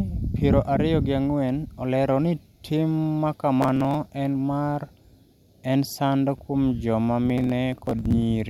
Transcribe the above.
piero ariyo gi ang'wen olero ni tim makamano en mar " en sand kuom joma mine kod nyiri.